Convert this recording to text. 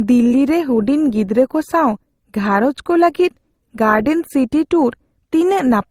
ᱫᱤᱞᱞᱤ ᱨᱮ ᱦᱩᱰᱤᱧ ᱜᱤᱫᱽᱨᱟᱹ ᱠᱚ ᱥᱟᱶ ᱜᱷᱟᱨᱚᱸᱡᱽ ᱠᱚ ᱞᱟᱹᱜᱤᱫ ᱜᱟᱭᱰᱮᱱ ᱥᱤᱴᱤ ᱴᱩᱨᱥ ᱛᱤᱱᱟᱹᱜ